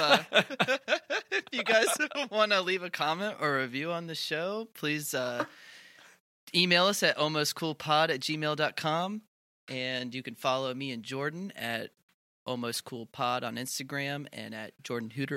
uh, if you guys want to leave a comment or review on the show, please uh, email us at almostcoolpod at gmail.com. And you can follow me and Jordan at almostcoolpod on Instagram and at Jordan Hooter